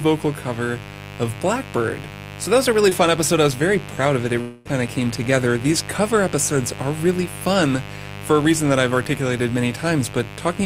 vocal cover of Blackbird. So that was a really fun episode. I was very proud of it. It kind of came together. These cover episodes are really fun for a reason that I've articulated many times, but talking